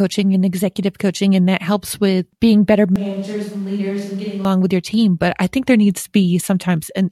coaching and executive coaching, and that helps with being better managers and leaders and getting along with your team. But I think there needs to be sometimes an